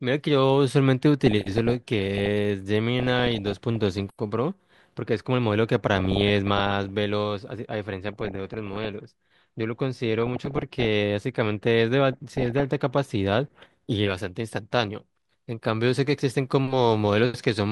Mira que yo usualmente utilizo lo que es Gemini 2.5 Pro, porque es como el modelo que para mí es más veloz, a, a diferencia pues de otros modelos. Yo lo considero mucho porque básicamente es de, ba- sí, es de alta capacidad y bastante instantáneo. En cambio, yo sé que existen como modelos que son